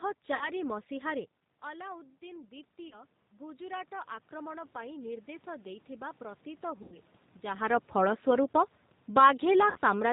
ଚାରି ମସିହାରେ, ଆଲ୍ଲାଉଦ୍ଦିନ୍‌ ଦ୍ୱିତୀୟ ଗୁଜରାଟ ଆକ୍ରମଣ ପାଇଁ ନିର୍ଦ୍ଦେଶ ଦେଇଥିବା ପ୍ରତୀତ ଯାହାର ଫଳସ୍ୱରୂପ ବାଘେଲା